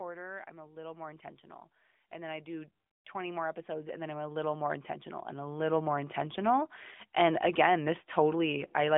quarter, I'm a little more intentional. And then I do 20 more episodes and then I'm a little more intentional and a little more intentional. And again, this totally, I